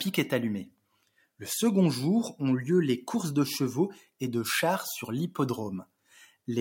est allumée. Le second jour ont lieu les courses de chevaux et de chars sur l'hippodrome.